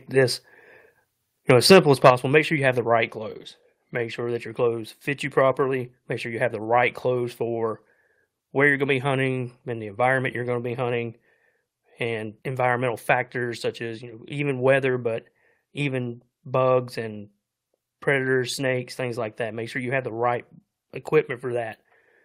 this you know as simple as possible. Make sure you have the right clothes. Make sure that your clothes fit you properly. Make sure you have the right clothes for where you're gonna be hunting and the environment you're gonna be hunting and environmental factors such as you know even weather, but even bugs and predators, snakes, things like that. Make sure you have the right equipment for that.